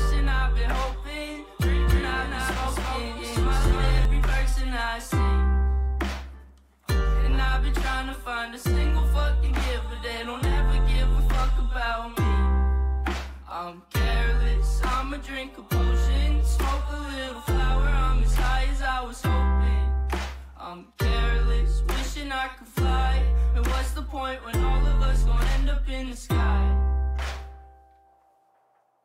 wishing I've been hoping, drinking I've been smoking, smiling every person I see. And I've been trying to find a single fucking gift. drink a potion, smoke a little flower. I'm as high as I was hoping. I'm careless, wishing I could fly. And what's the point when all of us gon' end up in the sky? I